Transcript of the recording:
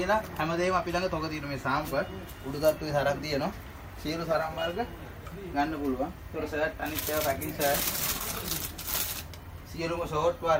කියලා හැමදේම අපි ළඟ තොග තියෙන මේ සාම්පල් උඩු තට්ටුවේ සරක් දිනනවා. සියලු සරම් වර්ග ගන්න පුළුවන්. ඒතර සර්ට් අනිත් ඒවා පැකින් සර්ට් සියලුම ෂෝට් වර්ග